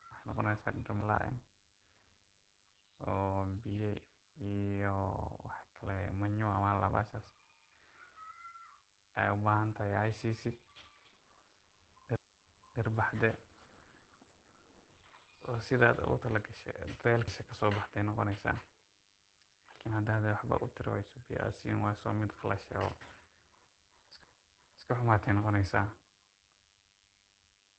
noqonaysaa mid mashallah]cs] ah. Biyo iyo manure ayay u baahan tahay, aad siiso dirtana oo sida ugu talagashay oo dadaalka muujisay ka soo baxday ayey noqonaysaa. Laakiin haddii aadan wax u tari waydo oo biyo aadan siin waydo, mid qalasho oo iska xumaatay ayey noqonaysaa.